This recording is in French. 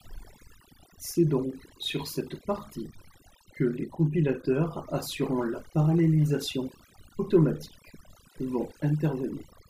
C'est donc sur cette partie que les compilateurs assurant la parallélisation automatique vont intervenir.